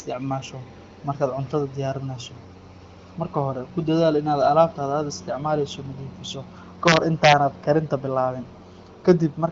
isticmaasho markaad cuntada diyaarinayso. Marka hore, ku dadaal in aad alaabta aad isticmaalayso nadiifiso ka hor inta aanad karinta bilaabin. Kadib